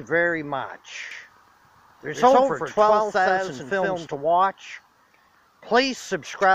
very much. There's over 12,000 films to watch. Please subscribe